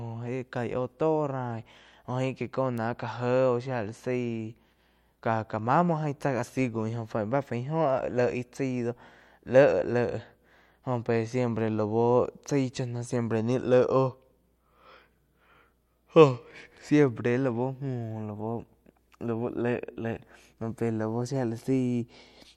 éh caíg óh tóh rain jó jaín có náh já éh oh shía la zaig ká-ká ca ma muo jaon tsá guin a si báh fain jo áh léh íh chái doh léh, léh pe siempre lau chái chá náh siempre ni léh óh jó siempre lá bu múo lá bu, lá bu léh, léh jó pé lau shía la saig